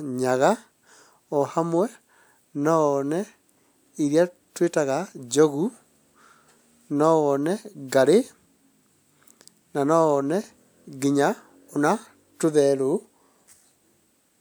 nyaga, o hamwe no one iria twĩtaga njogu, no one ngarĩ, na no one nginya ona tũtherũ .